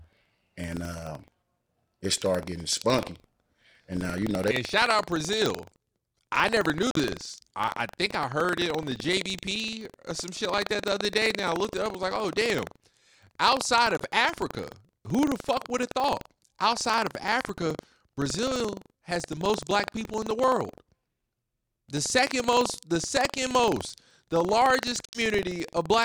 and uh, it started getting spunky. And now you know they. And shout out Brazil. I never knew this. I, I think I heard it on the JBP or some shit like that the other day. Now I looked it up. I was like, oh damn. Outside of Africa, who the fuck would have thought? outside of Africa, Brazil has the most black people in the world. The second most, the second most, the largest community of black